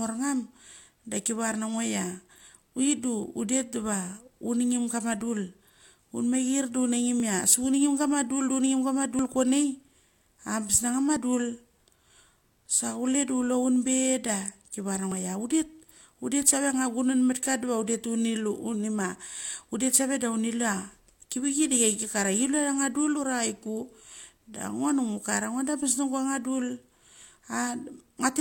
morngum. Dakki varna ngoia uithik du undet dava uni ngimgama dul. Un mair da unangim ia su uni ngim ia sik uni ngim gama dul da uni ngim gama dul. Uni ngim gama dul kuanai. Ambes nangama dul. Sa chule da chule un be a ki var na ngo ia undet, un det save ia ang nga gunan matka dava un fet uni lu. Unima un det save da uni luia kauchi da chai ki kar a chi la thang nga dul ura aiku. Dango dungu kara ngo da bes naguang nga dul. A ngua